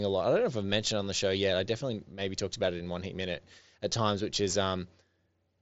a lot. I don't know if I've mentioned on the show yet. I definitely maybe talked about it in One Heat Minute at times, which is um